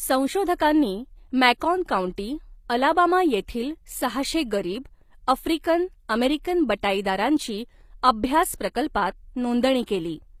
संशोधकांनी Macon County, Alabama येथील सहाशे गरीब, आफ्रिकन अमेरिकन बटाईदारांची अभ्यास प्रकल्पात नोंदणी केली.